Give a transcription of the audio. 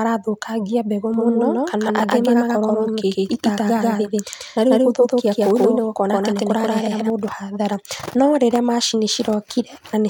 nĩmathũkangia mbeũ mũnó kana angĩ magakorwo magĩitanga thĩ na rĩũ gũthũkia kũu makona nĩkũrarehera andũ hathara norĩrĩa macini cirokire